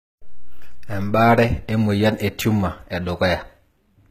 Embare e moyian e tumor edukuya.